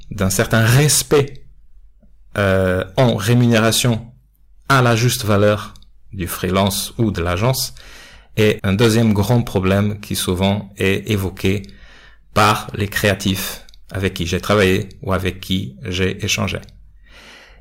d'un certain respect euh, en rémunération à la juste valeur du freelance ou de l'agence est un deuxième grand problème qui souvent est évoqué par les créatifs avec qui j'ai travaillé ou avec qui j'ai échangé.